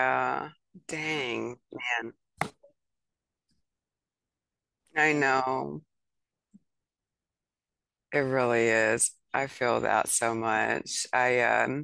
Yeah. Dang, man. I know. It really is. I feel that so much. I um